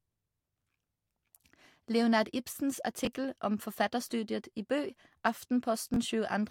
Leonard Ibsens artikkel om forfatterstudiet i Bø (Aftenposten 22.